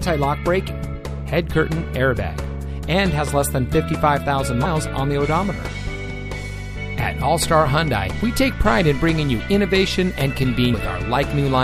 anti-lock braking, head curtain airbag, and has less than 55,000 miles on the odometer. At All Star Hyundai, we take pride in bringing you innovation and convenience with our like new